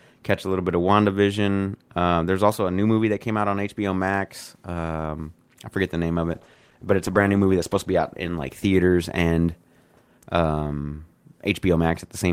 Catch a little bit of WandaVision. Uh, there's also a new movie that came out on HBO Max. Um, I forget the name of it, but it's a brand new movie that's supposed to be out in like theaters and um, HBO Max at the same